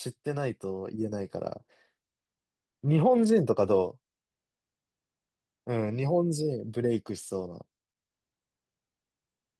知ってないと言えないから。日本人とかどううん。日本人ブレイクしそうな。